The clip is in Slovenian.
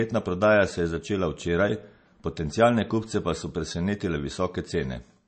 prodaja se je začela včeraj, potencialne kupce pa so presenetile visoke cene.